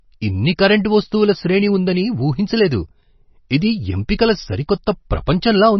ఇన్ని కరెంటు వస్తువుల శ్రేణి ఉందని ఊహించలేదు. ఇది ఎంపికల సరికొత్త ప్రపంచంలా